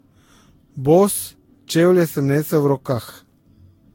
Bos, čevlje sem nesel v rokah.